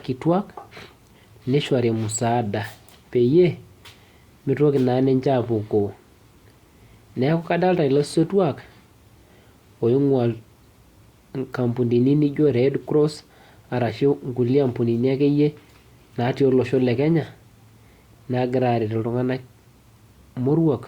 kitua asho ndaa peimetoki naa ninje apukoo naaku kadolita laisotuak ong'uaa nkambunini nijo red cross arashu kambunini akeyie naati losho lekenya nagira aretu ltung'na tomurua